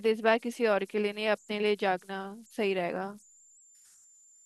इस बार किसी और के लिए नहीं अपने लिए जागना सही रहेगा